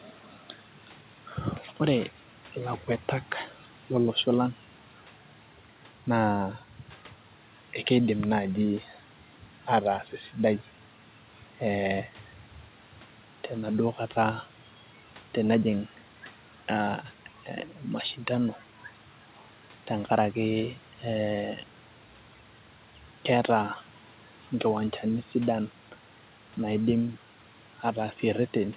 Ore ilakuetak, lolosho lang naa ekeidim naaji ataasa esidai ee tenaduoo kata tenejing aa e mashindano tenkaraki keeta inkiwanchani sidan, naidim aatasie reteni